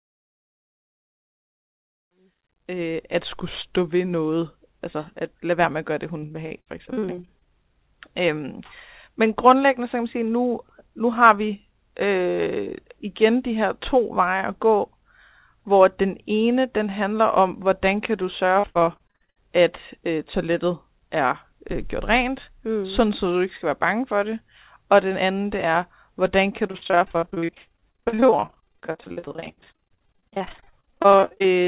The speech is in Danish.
der, der hvor det er allersværest, mm. øh, at skulle stå ved noget. Altså, at lade være med at gøre det, hun vil have, for eksempel. Mm. Ikke? Øhm, men grundlæggende, så kan man sige, nu, nu har vi øh, igen de her to veje at gå, hvor den ene, den handler om, hvordan kan du sørge for, at øh, toilettet er øh, gjort rent, mm. sådan så du ikke skal være bange for det. Og den anden, det er, hvordan kan du sørge for, at du ikke behøver gøre toilettet rent. Ja. Og øh,